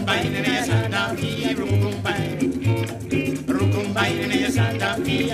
vinaya sandami, rukumbai. Rucumbay de Nella Santa Via